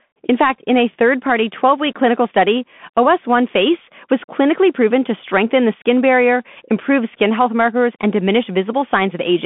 In fact, in a third party 12 week clinical study, OS1 Face was clinically proven to strengthen the skin barrier, improve skin health markers, and diminish visible signs of aging.